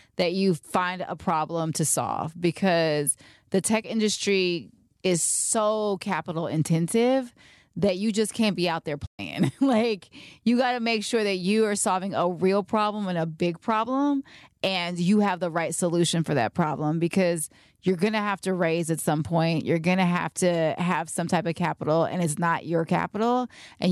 that you find a problem to solve because the tech industry is so capital intensive that you just can't be out there playing. like you got to make sure that you are solving a real problem and a big problem and you have the right solution for that problem because you're going to have to raise at some point. You're going to have to have some type of capital and it's not your capital and